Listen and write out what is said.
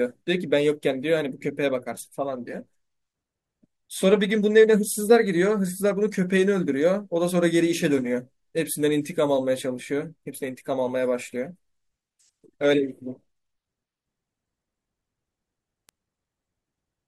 Diyor ki ben yokken diyor hani bu köpeğe bakarsın falan diyor. Sonra bir gün bunun evine hırsızlar giriyor. Hırsızlar bunun köpeğini öldürüyor. O da sonra geri işe dönüyor. Hepsinden intikam almaya çalışıyor. Hepsinden intikam almaya başlıyor. Öyle bir film.